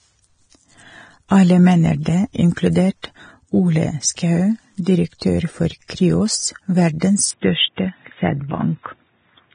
"Alle mener det, inkludert Ole Schou, direktør for Cryos, verdens største sædbank".